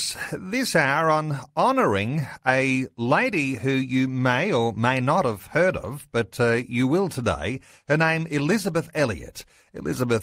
this hour on honouring a lady who you may or may not have heard of, but uh, you will today. Her name Elisabeth Elliot. Elisabeth